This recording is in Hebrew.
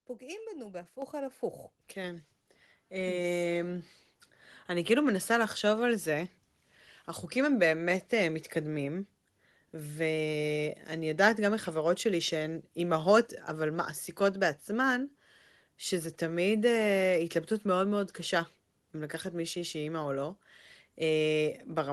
פוגעים בנו בהפוך על הפוך. כן. אמ, אני כאילו מנסה לחשוב על זה. החוקים הם באמת אה, מתקדמים, ואני יודעת גם מחברות שלי שהן אימהות, אבל מעסיקות בעצמן, שזה תמיד התלבטות מאוד מאוד קשה. אם לקחת מישהי שהיא אימא או לא. אה, ברמה